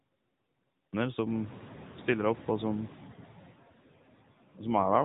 venner, som stiller opp og som og som er der,